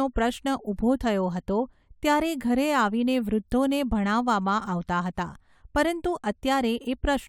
પ્રશ્ન ઊભો થયો હતો, ત્યારે ઘરે આવીને વૃદ્ધોને ભણાવવામાં આવતા હતા, પરંતુ અત્યારે એ પ્રશ્ન